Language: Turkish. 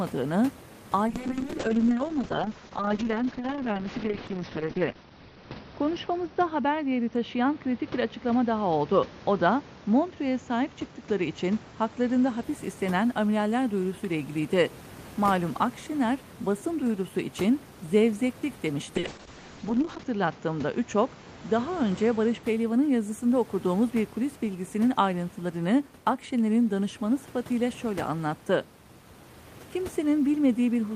olmadığını, AYM'nin ölümler olmadan acilen karar vermesi gerektiğini söyledi. Konuşmamızda haber değeri taşıyan kritik bir açıklama daha oldu. O da Montreux'e sahip çıktıkları için haklarında hapis istenen amiraller duyurusuyla ilgiliydi. Malum Akşener basın duyurusu için zevzeklik demişti. Bunu hatırlattığımda Üçok, daha önce Barış Pehlivan'ın yazısında okuduğumuz bir kulis bilgisinin ayrıntılarını Akşener'in danışmanı sıfatıyla şöyle anlattı. Kimsenin bilmediği bir